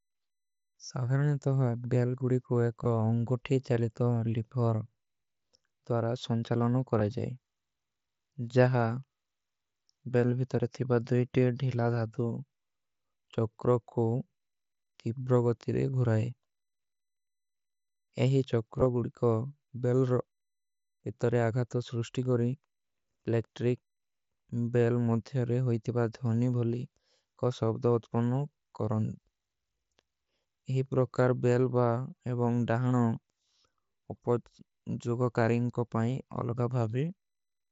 ସାଫରନେ ତୋ ବେଲ ଗୁଡୀ କୋ ଏକ ଅଂଗୁଠୀ ଚାଲେତୋ ଲିପଵର। ଦ୍ଵାରା ସୌନଚଲନୋ କରେ ଜାଏ ଜହା ବେଲ ଭୀତରେ ଥିବା ଦୋଈଟେ। ଧିଲା ଧାଦୂ ଚକ୍ରୋ କୋ ଧିବ୍ରୋଗତିରେ ଘୁରାଏ ଯହୀ ଚକ୍ରୋ ଗୁଡୀ। କୋ ବେଲ ଭୀତରେ ଆଗାତୋ ସୁରୁଷ୍ଟି କରେ ଲେକ୍ଟ୍ରିକ ବେଲ ମୁଧ୍ଯାରେ। ହୁଈତିବା ଧୌନୀ ଭୋଲୀ କା ସବ୍ଦ ଉତ୍ପନୋ କରନ ଯହୀ ପ୍ରକାର। ବେଲ ବା ଏବଂଗ ଡାହନୋ ଉପଟ ଜୋଗ। କାରିଂଗ କୋ ପାଈ ଅଲଗା ଭାଵୀ ମିଲକେ।